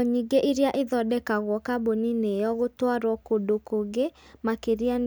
nyingĩ iria ithondekagwo kambuni-inĩ ĩyo gũtwarũo kũndũ kũngĩ makĩria